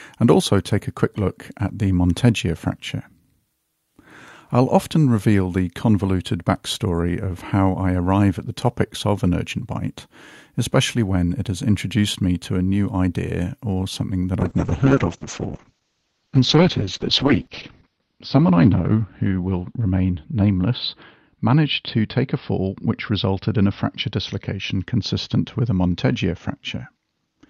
and also take a quick look at the Monteggia fracture. I'll often reveal the convoluted backstory of how I arrive at the topics of an urgent bite, especially when it has introduced me to a new idea or something that I'd never heard of before. And so it is this week. Someone I know, who will remain nameless, managed to take a fall which resulted in a fracture dislocation consistent with a Monteggia fracture.